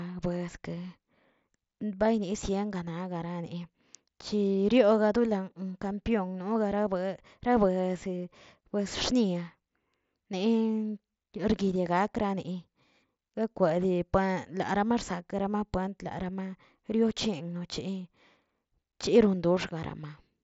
bueske baynisian garan ganariki chirio gadula kampion nogarabue rabuesi bues sxnia ne' norguidiari gakra lekweli pan lara marsak narapantl, narama rio chen nochen cherondox garama.